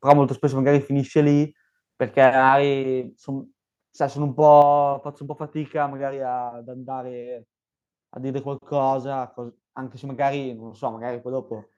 però molto spesso magari finisce lì perché magari son- cioè, sono un po', faccio un po' fatica magari a- ad andare a dire qualcosa, cos- anche se magari, non lo so, magari poi dopo,